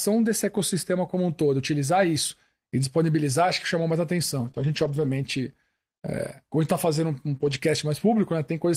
desse ecossistema como um todo, utilizar isso e disponibilizar, acho que chamou mais atenção. Então a gente, obviamente, é, como a gente está fazendo um podcast mais público, né, tem coisa